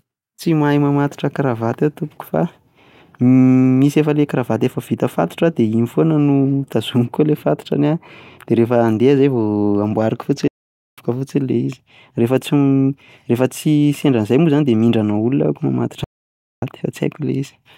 Tsy mahay mamatotra kravaty ao tompoko fa misy an'ilay kravaty efa vita fatotra dia iny foana no tazomiko eo ilay fatotrany an, dia rehefa andeha aho izay vao amboariko fotsiny, atsofoka fotsiny ilay izy, rehefa tsy rehefa tsy sendran'izay moa izany dia mihindrana olona ahako mamatotra kravaty fa tsy haiko ilay izy